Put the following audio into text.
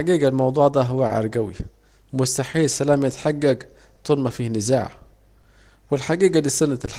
الحجيجة الموضوع دع واعر جوي، مستحيل السلام يتحجج طول ما فيه نزاع، والحجيجة دي سنة